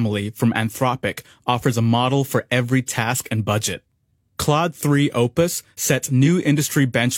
from Anthropic offers a model for every task and budget. Claude 3 Opus sets new industry benchmarks